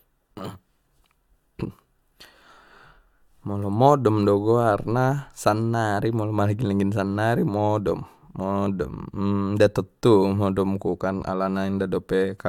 Molo modom do goarna sannari molo maligin-ligin sannari modom modom inda tottu modom ku alana inda dope